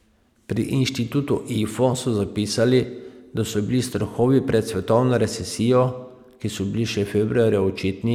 Pri inštitutu Ifo so zapisali, da so bili strahovi pred svetovno recesijo, ki so bili še februarja očitni,